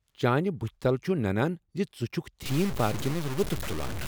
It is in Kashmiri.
چانہِ بٗتھہِ تلہ چھٗ ننان زِ ژٕ چھٗكھ تھیم پارکہ منٛز لطف تلان۔